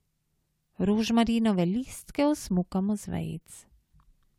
Rožmarinove listke osmukamo z vejic.